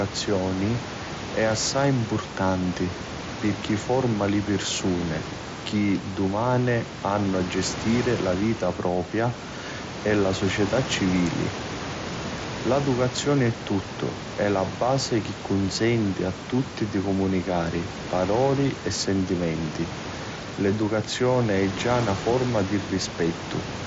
l'aducazioni è assai mpurtanti pirchì furma li pirsuni chi dumani hannu a gestiri la vita propria e la società civili. L'aducazioni è tuttu, è la basi chi cunsenti a tutti di comunicari palori e sintimenti. L'aducazioni è già na furma di rispettu.